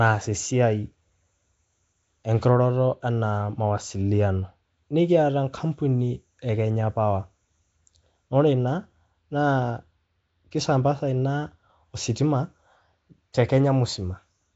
naas esiai enkiroroto enaa mawasiliano. Nikiata enkampuni e Kenya power. Ore ena, naa kisambasa ina ositima te Kenya musima.